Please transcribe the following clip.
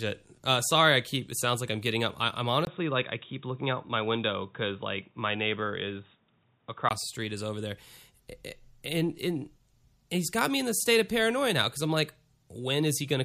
shit. Uh, sorry, I keep. It sounds like I'm getting up. I, am honestly like I keep looking out my window because like my neighbor is across the street is over there, and and he's got me in the state of paranoia now because I'm like, when is he gonna